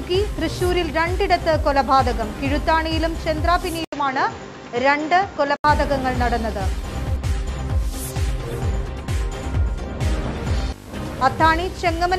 തൃശൂരിൽ രണ്ടിടത്ത് കൊലപാതകം കിഴുത്താണിയിലും ചന്ദ്രാപിനിയിലുമാണ് രണ്ട് കൊലപാതകങ്ങൾ നടന്നത് അത്താണി ചെങ്ങമനാട്